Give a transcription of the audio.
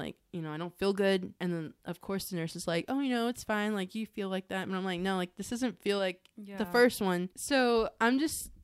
like, you know, I don't feel good. And then, of course, the nurse is like, oh, you know, it's fine. Like, you feel like that. And I'm like, no, like, this doesn't feel like yeah. the first one. So I'm just